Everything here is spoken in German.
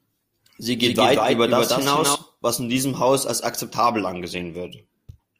Sie geht weit über das hinaus, was in diesem Haus als akzeptabel angesehen wird.